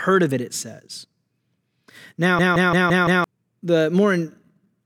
heard of it, it says. Now, the more